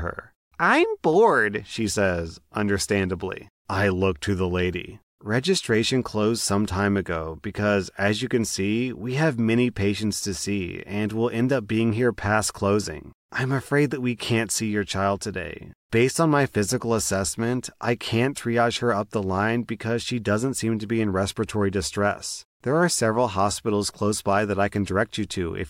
her. I'm bored, she says, understandably. I look to the lady. Registration closed some time ago because, as you can see, we have many patients to see and will end up being here past closing. I'm afraid that we can't see your child today. Based on my physical assessment, I can't triage her up the line because she doesn't seem to be in respiratory distress. There are several hospitals close by that I can direct you to if